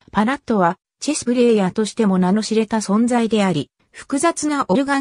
パラットは、チェスプレイヤーとしても名の知れた存在であり、複雑なオルガ